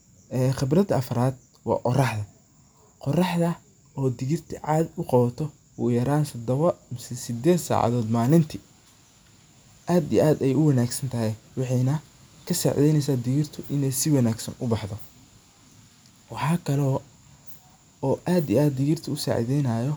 ee qibrada afaraad waa oraxda, oraxda oo digirta cadhi u qawato ogu yaran sadawo sideed sacadhow malinti aad iyo aad ayey u wanagsantahay wexena kasacidheynesa digirtu in si wanagsan u baxdo, waxaa kalo aad iyo aad digirta u sacideynayo